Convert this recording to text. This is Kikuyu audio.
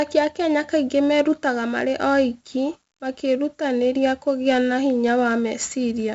Athaki a Kenya kaingĩ merutaga marĩ oiki, makĩĩrutanĩria kũgĩa na hinya wa meciria.